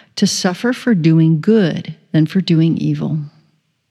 to suffer for doing good than for doing evil.